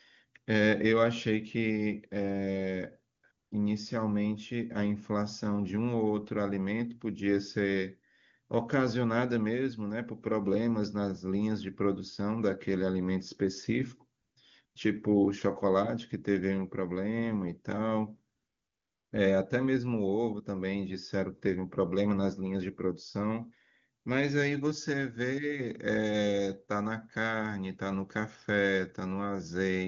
É, eu achei que é, inicialmente a inflação de um ou outro alimento podia ser ocasionada mesmo, né, por problemas nas linhas de produção daquele alimento específico, tipo o chocolate que teve um problema e tal. É, até mesmo o ovo também disseram que teve um problema nas linhas de produção. Mas aí você vê, é, tá na carne, tá no café, tá no azeite